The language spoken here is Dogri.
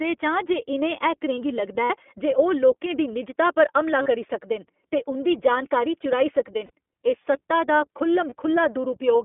च आं जे इ'नें हैकरें गी लगदा ऐ जे ओह् लोकें दी निजता पर हमला करी सकदे न ते उं'दी जानकारी चुराई सकदे न। एह् सत्ता दा खु'ल्ल म खु'ल्ला दुरूपयोग